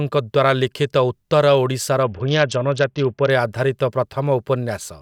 ଦ୍ୱାରା ଲିଖିତ ଉତ୍ତର ଓଡ଼ିଶାର ଭୂୟାଁ ଜନଜାତି ଉପରେ ଆଧାରିତ ପ୍ରଥମ ଉପନ୍ୟାସ ।